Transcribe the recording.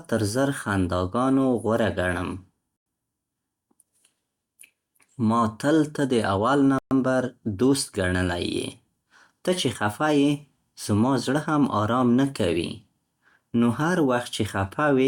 تر زر خنداګانو غوره ګڼم. ما تل ته د اول نمبر دوست ګڼلی یې. ته چې خفه یې، زما زړه هم ارام نه کوي. نو هر وخت چې خپه وې،